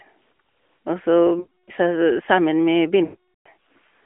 Og så vi reiser sammen med vennene